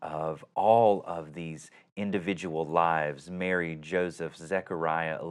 of all of these individual lives Mary, Joseph, Zechariah,